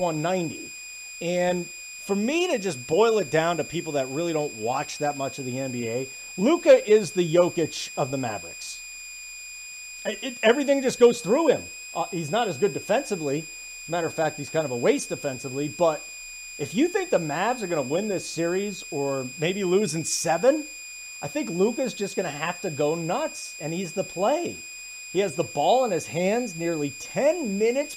190. And for me to just boil it down to people that really don't watch that much of the NBA, Luka is the Jokic of the Mavericks. It, it, everything just goes through him. Uh, he's not as good defensively. As a matter of fact, he's kind of a waste defensively, but if you think the Mavs are going to win this series or maybe lose in seven, I think Luka's just going to have to go nuts, and he's the play. He has the ball in his hands nearly 10 minutes